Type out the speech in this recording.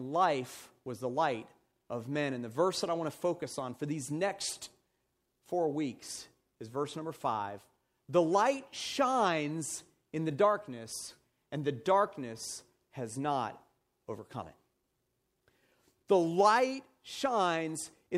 life was the light of men. And the verse that I want to focus on for these next four weeks is verse number 5. The light shines in the darkness, and the darkness has not overcome it. The light shines in